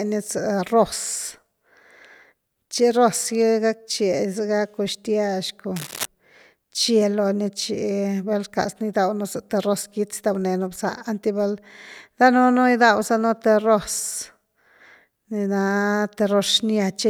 ni za roz, chi roz gy gackche zëga cun xtyax cun, ché loni tchi valna rckaz nú gidaw nú za th roz quitz gidaw nee nu bza enity val, danunú gidaw za nú th arroz ni na th roz xnya, ché